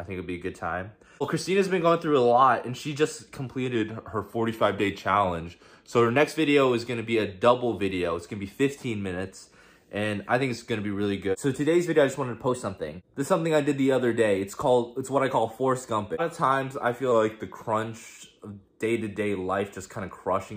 think it'll be a good time. Well, Christina's been going through a lot and she just completed her 45 day challenge. So her next video is gonna be a double video. It's gonna be 15 minutes and I think it's gonna be really good. So today's video, I just wanted to post something. This is something I did the other day. It's called, it's what I call Forrest gumping. A lot of times I feel like the crunch of day-to-day -day life just kind of crushing